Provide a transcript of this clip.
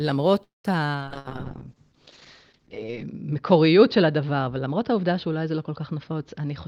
שלמרות המקוריות אה, של הדבר, ולמרות העובדה שאולי זה לא כל כך נפוץ, אני